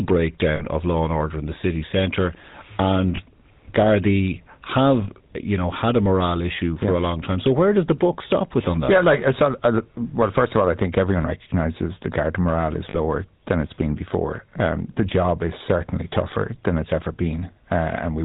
breakdown of law and order in the city centre, and Gardaí have you know, had a morale issue for yeah. a long time. So where does the book stop with on that? Yeah, like so, uh, well, first of all, I think everyone recognises the guard morale is lower than it's been before. Um, the job is certainly tougher than it's ever been, uh, and we